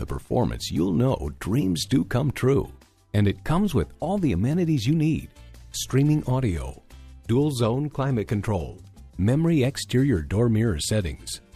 performance, you'll know dreams do come true. And it comes with all the amenities you need. Streaming audio, dual zone climate control, memory exterior door mirror settings,